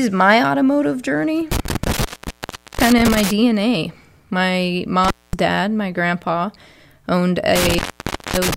my automotive journey? DNA. My mom's dad, my grandpa, owned a